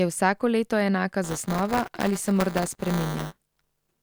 Je vsako leto enaka zasnova ali se morda spreminja?